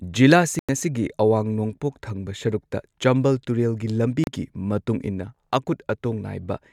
ꯖꯤꯂꯥꯁꯤꯡ ꯑꯁꯤꯒꯤ ꯑꯋꯥꯡ ꯅꯣꯡꯄꯣꯛ ꯊꯪꯕ ꯁꯔꯨꯛꯇ ꯆꯝꯕꯥꯜ ꯇꯨꯔꯦꯜꯒꯤ ꯂꯝꯕꯤꯒꯤ ꯃꯇꯨꯡ ꯏꯟꯅ ꯑꯀꯨꯠ ꯑꯇꯣꯡ ꯅꯥꯏꯕ